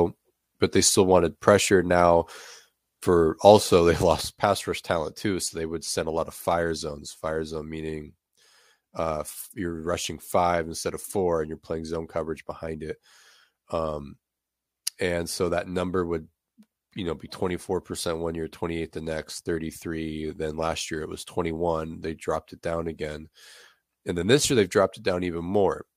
but they still wanted pressure. Now, for also, they lost pass rush talent too. So they would send a lot of fire zones. Fire zone meaning uh, you're rushing five instead of four and you're playing zone coverage behind it. Um, and so that number would you know, be 24% one year, 28 the next, 33. Then last year it was 21. They dropped it down again. And then this year they've dropped it down even more.